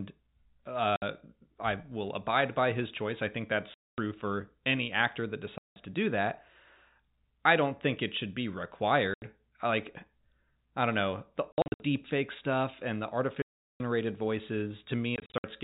uh, I will abide by his choice. I think that's true for any actor that decides to do that. I don't think it should be required. Like I don't know, the, all the deepfake stuff and the artificially generated voices, to me, it starts